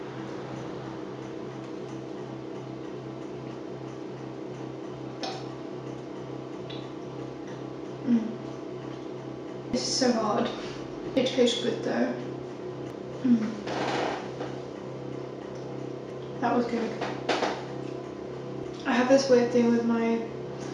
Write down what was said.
Mm. is so hard. It tastes good though. Mm. That was good. I have this weird thing with my